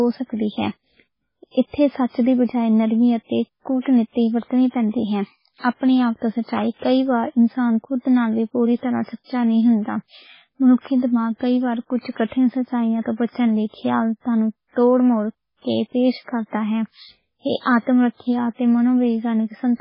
ہو سکدی ہے۔ اتھے سچ دی بجائے نرمی تے دا کوئی جتن ورتیا جاندا ہے۔ اپنی آگ توں سچائی کئی وار انسان خود نال وی پوری طرح سچّا نئیں ہوندا۔ مجھ کھِدمات دے لئی کئی وار کچھ مشکلیں سچائی توں بچن لئی خیال تہاڈے توں مُڑ مُڑ کے پیش کردا ہے۔ اے آتم رکھیا تے منو ویگیانک